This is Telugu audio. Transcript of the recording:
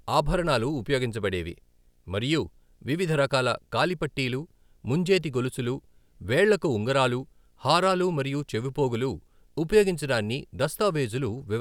ఆభరణాలు ఉపయోగించబడేవి మరియు వివిధ రకాల కాలిపట్టీలు, ముంజేతి గొలుసులు, వేళ్ళకు ఉంగరాలు, హారాలు మరియు చెవిపోగులు ఉపయోగించడాన్ని దస్తావేజులు